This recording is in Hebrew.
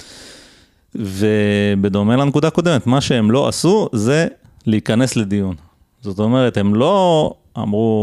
ובדומה לנקודה הקודמת, מה שהם לא עשו זה להיכנס לדיון. זאת אומרת, הם לא אמרו,